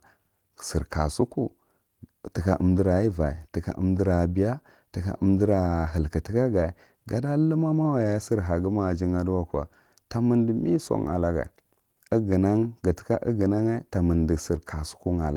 sir ka suku tika umdra ava tika umdra abeya tika umdura halgka tika ga gaɗa lumamuwa yaye ma sir haghi ma ajan a ɗuwa ko ta merdi meso a laga noghanan, ghatika nghanan ta mardi sir kasuku